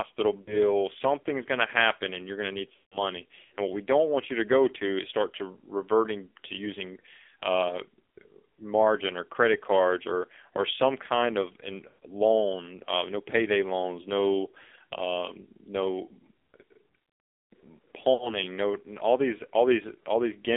hospital bill. Something's gonna happen, and you're gonna need some money. And what we don't want you to go to is start to reverting to using uh, margin or credit cards or or some kind of in, loan, uh, no payday loans, no um, no pawning, no all these all these all these